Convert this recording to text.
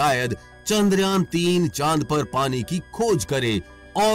शायद चंद्रयान तीन चांद पर पानी की खोज करे